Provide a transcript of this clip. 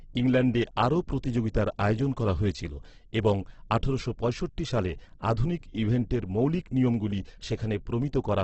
ইংল্যান্ডে আরও প্রতিযোগিতার আয়োজন করা হয়েছিল এবং আঠারোশো পঁয়ষট্টি সালে আধুনিক ইভেন্টের মৌলিক নিয়মগুলি সেখানে প্রমিত করা